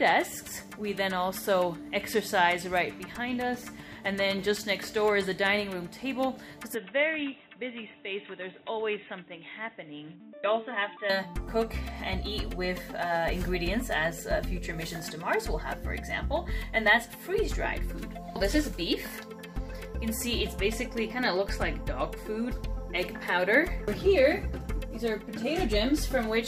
desks, we then also exercise right behind us, and then just next door is the dining room table. It's a very busy space where there's always something happening. We also have to cook and eat with uh, ingredients as uh, future missions to Mars will have, for example, and that's freeze-dried food. This is beef can see it's basically kind of looks like dog food, egg powder. Over here, these are potato gems from which